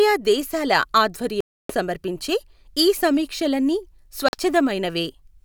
దేశాల ఆధ్వర్యంలో సమర్పించే ఈ సమీక్షలన్నీ స్వచ్ఛదమైనవే.